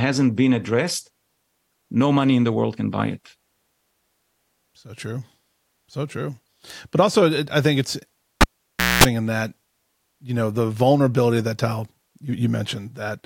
hasn't been addressed, no money in the world can buy it. So true. So true. But also I think it's interesting in that you know the vulnerability of that Tal you, you mentioned that